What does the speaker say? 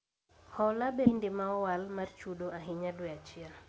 Hola bedo kinde ma owal mar chudo ahinya dwe achiel